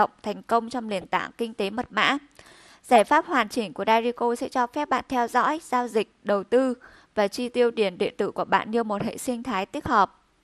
động thành công trong nền tảng kinh tế mật mã. Giải pháp hoàn chỉnh của Darico sẽ cho phép bạn theo dõi, giao dịch, đầu tư và chi tiêu tiền điện tử của bạn như một hệ sinh thái tích hợp.